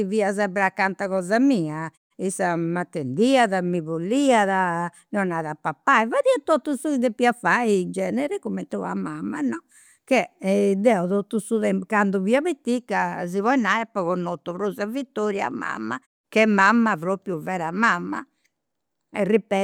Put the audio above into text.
fiat sempri acanta cosa mia, issa m'atendiat, mi puliat, mi a papai, fadiat totu su chi depia fai in genere, cumenti una mama no, che, deu totu su tempus candu fia pitica si podit nai, apu connotu prus a Vittoria a mama chi mama propriu vera mama. E ripeto,